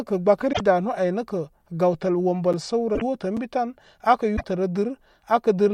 nə kə' ban nə' kə' gbakə danu ai nə kə gawtəl wombəl səw yotən bi tan akə' yotə rə dɨr akə' dɨr